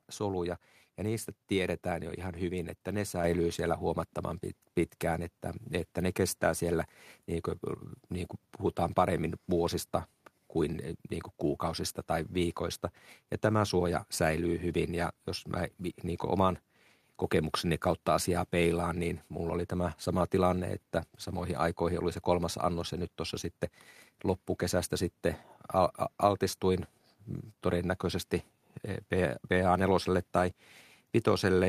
soluja. Ja niistä tiedetään jo ihan hyvin, että ne säilyy siellä huomattavan pitkään, että, että ne kestää siellä, niin kuin, niin kuin puhutaan paremmin vuosista – kuin, eh, niin kuin kuukausista tai viikoista. Ja tämä suoja säilyy hyvin ja jos mä niin kuin oman kokemukseni kautta asiaa peilaan, niin mulla oli tämä sama tilanne, että samoihin aikoihin oli se kolmas annos ja nyt tuossa sitten loppukesästä sitten altistuin mm, todennäköisesti eh, PA4 tai vitoselle